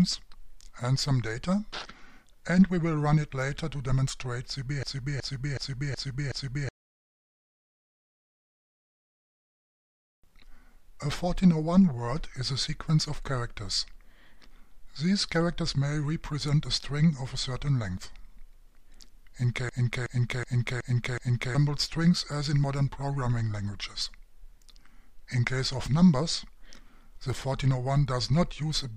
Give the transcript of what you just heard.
and some data and we will run it later to demonstrate the behavior. A 1401 word is a sequence of characters. These characters may represent a string of a certain length. In case resembles strings as in modern programming languages. In case of numbers, the 1401 does not use a